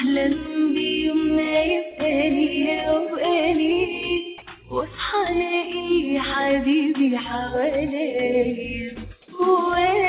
بحلم بيوم ما يبقى ليا وقالي واصحى الاقي حبيبي حواليا ووالي